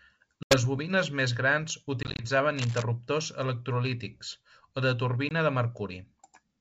Les bobines més grans utilitzaven interruptors electrolítics o de turbina de mercuri.